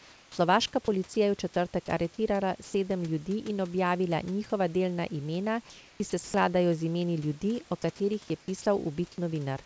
Slovaška policija je v četrtek aretirala sedem ljudi in objavila njihova delna imena, ki se skladajo z imeni ljudi, o katerih je pisal ubit novinar.